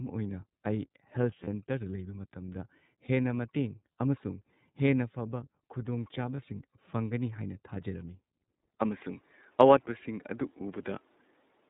ꯑꯃ ꯑꯣꯏꯅ, ꯑꯩ ꯍꯦꯜꯊ ꯁꯦꯟꯇꯔꯗ ꯂꯩꯕ ꯃꯇꯝꯗ ꯍꯦꯟꯅ ꯃꯇꯦꯡ ꯑꯃꯁꯨꯡ ꯍꯦꯟꯅ ꯐꯕ ꯈꯨꯗꯣꯡꯆꯥꯕꯁꯤꯡ ꯐꯪꯒꯅꯤ ꯍꯥꯏꯅ ꯊꯥꯖꯔꯝꯃꯤ, ꯑꯃꯁꯨꯡ ꯑꯋꯥꯠꯄꯁꯤꯡ ꯑꯗꯨ ꯎꯕꯗ